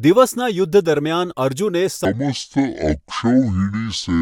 દિવસના યુદ્ધ દરમ્યાન અર્જુને સમસ્ત અક્ષૌહિણી